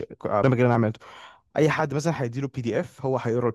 ك- آه، للبرنامج اللي انا عملته اي حد مثلا هيديله بي دي اف هو هيقرا